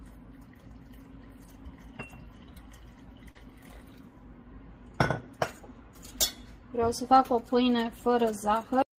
Vreau să fac o pâine fără zahăr.